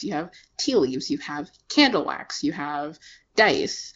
you have tea leaves, you have candle wax, you have dice,